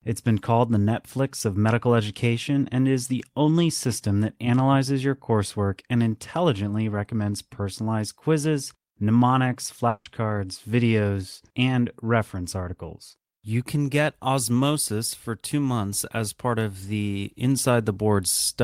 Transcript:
It's been called the Netflix of medical education and is the only system that analyzes your coursework and intelligently recommends personalized quizzes, mnemonics, flashcards, videos, and reference articles you can get Osmosis for two months as part of the Inside the Boards Study